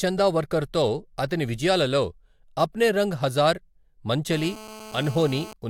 చందావర్కర్తో అతని విజయాలలో అప్నే రంగ్ హజార్, మంచలి, అన్హోనీ